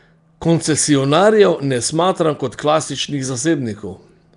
Koncesionarjev ne smatram kot klasičnih zasebnikov.